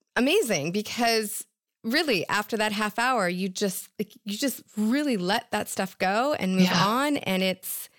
amazing because really after that half hour you just you just really let that stuff go and move yeah. on and it's